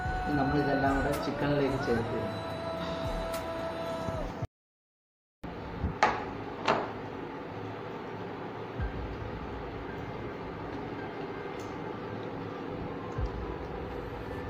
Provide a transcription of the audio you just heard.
നമ്മളിതെല്ലാം കൂടെ ചിക്കനിലേക്ക് ചേർത്ത്